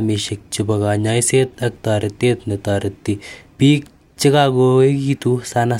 programishek chebo kanyaiset ak taretet netareti piik che kakoekitu